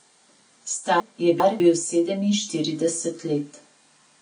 Star je bil sedeminštirideset let.